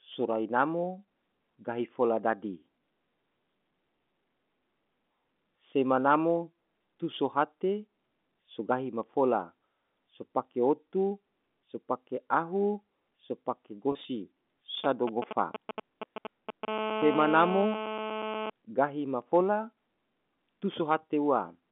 sorai namo gahi fola dadi sema namo tuso hate so gahi ma fola sopake otu. so pake ahu, so pake gosi sado ngofa sema namo gahi ma fola tuso hate ua